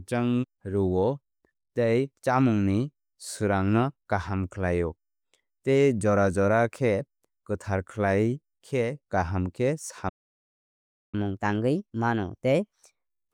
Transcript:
kwchang rwo tei chámungni swrangno kaham khlaio. Tei jora jora khe kwthar khlai khe kaham khe samung tangwi mano tei